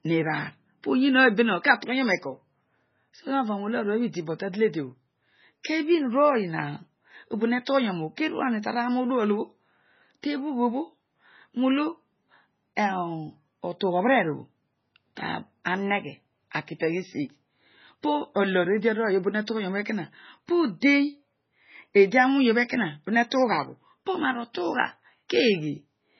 Nireaar poyii ooy behaan ka tughu yom eko, so nova roolo arooy obho idibo tadeledebho kebhin rooy ha obo hetughu oro obho leruaul terana odual obho tebhul obho roolo otugha obereer obho taheghe akitaghsigh po alooy edi arooy obho me tughuyom obho ekoma odein eedi awony obho ekona bho netughabho keeghe